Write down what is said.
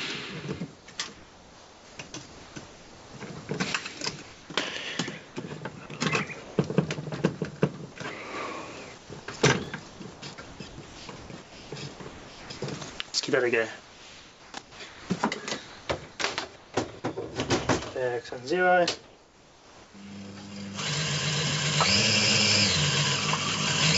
Let's give that a go. X and zero.